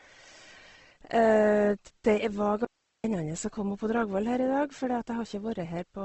t Det var spennende å komme opp på Dragvoll her i dag, fordi at jeg har ikke vorre her på